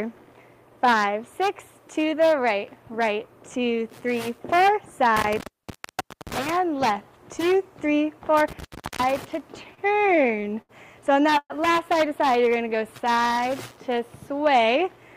Five, six, to the right, right, two, three, four, side and left, two, three, four, to turn. So on that last side to side, you're going to go side to sway,